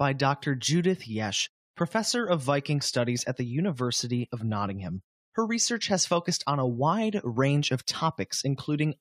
by Dr. Judith Jesch, professor of Viking studies at the University of Nottingham. Her research has focused on a wide range of topics, including